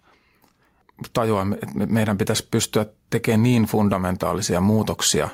tajuamme, että meidän pitäisi pystyä tekemään niin fundamentaalisia muutoksia